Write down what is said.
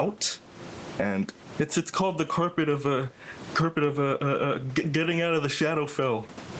out, and it's it's called the carpet of a carpet of a, a, a g- getting out of the Shadowfell.